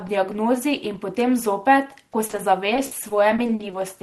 diagnozi in potem zopet, ko se zaveš svoje minljivosti.